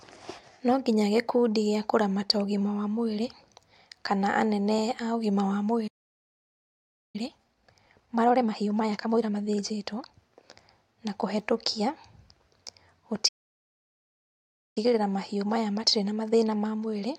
No nginya gĩkundi gĩa kũramata ũgima wa mwĩrĩ kana anene a ũgima wa mwĩrĩ, marore mahiũ maya kamũira mathĩnjĩtwo na kũhĩtũkia, gũtigĩrĩra mahiũ maya matirĩ na mathĩna ma mwĩrĩ